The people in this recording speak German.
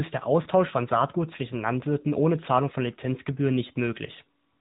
ist der Austausch von Saatgut zwischen Landwirten ohne Zahlung von Lizenzgebühr nicht möglich.